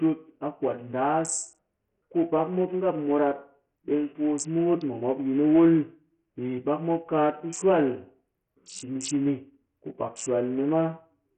shut a kwat ndaas ku pak mop ngap murap ɗeng puus muut mu mop yi ni wul. Pee pak mop kaat ku shwal shini shini ku pak shwal ni ma,